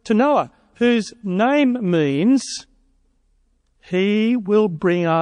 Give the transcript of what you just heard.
to Noah, whose name means he will bring